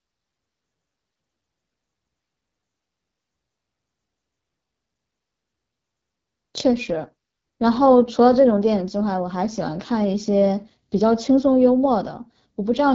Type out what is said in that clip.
确实。然后除了这种电影之外，我还喜欢看一些比较轻松幽默的。我不知道